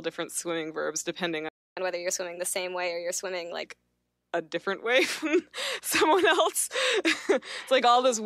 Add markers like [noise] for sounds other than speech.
different swimming verbs depending on whether you're swimming the same way or you're swimming like a different way [laughs] from someone else. [laughs] it's like all this